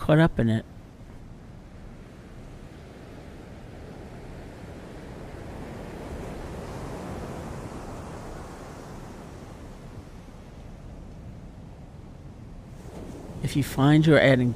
caught up in it. If you find you're adding